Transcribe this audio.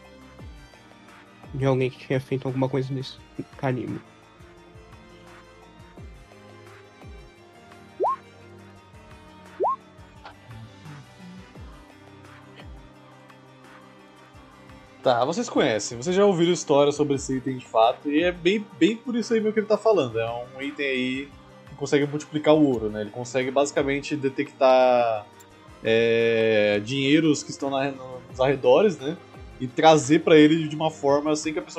De alguém que tinha feito alguma coisa nesse calibre. Tá, vocês conhecem, vocês já ouviram história sobre esse item de fato, e é bem, bem por isso aí mesmo que ele tá falando. É um item aí que consegue multiplicar o ouro, né? Ele consegue basicamente detectar é, dinheiros que estão na, nos arredores, né? E trazer para ele de uma forma sem assim que a pessoa